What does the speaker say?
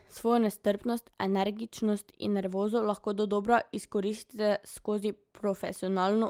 Svojo nestrpnost, energičnost in nervozo lahko dodobra izkoristite skozi profesionalno